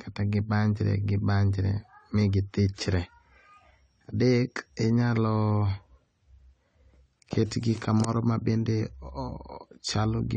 kata gibanjre gibanjre mi githichre. Adek inyalo ketgi kamoro mabende chalo